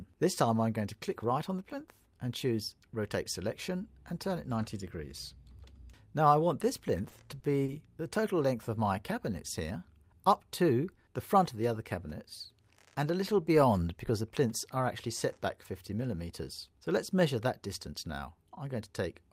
This time I'm going to click right on the plinth and choose rotate selection and turn it 90 degrees. Now I want this plinth to be the total length of my cabinets here up to the front of the other cabinets and a little beyond because the plinths are actually set back 50 millimeters. So let's measure that distance now. I'm going to take